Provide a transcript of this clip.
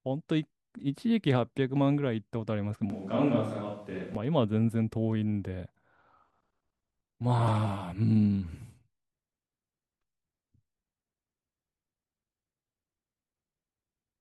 ほんとい、一時期800万ぐらい行ったことありますけど、もうガンガン下がって、まあ今は全然遠いんで、まあ、うん、